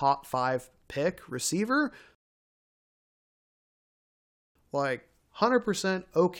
top five pick receiver. Like, 100% okay